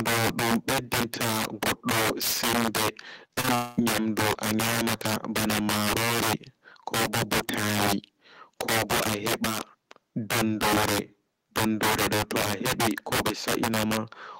dum ɓeddinta goddo semɓe don nyamdu anyamata ɓana mamori koɓo ɓutali koɓo aheɓa dundure dundure do aheɓa ko ɓe sainama